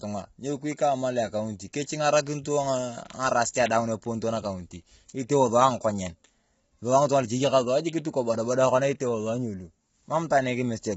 tung’a, nyekui kamaa lua akaunti, kechi ingara kinito ng’ang’arasitia daang nu eponitio nakaunti. Iteo sua ang’akonyen. Sua luche eyakare tu sua bodaabodaa iteo sua nyelu, emam itwaan kimisit